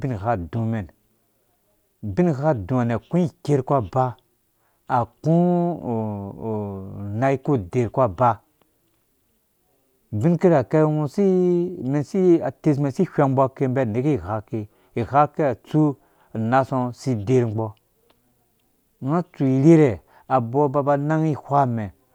ubingha adumen ubingha adu ha nɛ aku iker aku aba aku uman kurderh aku ba abin kirakɛ ungo usi umɛn si atesmɛn si iwengmbɔ ake umbi aneke igha ake iyha aki ha tsu unasango si iderngbɔ unga atsu irhɛrhe abɔɔ ba nangi ihwa amɛ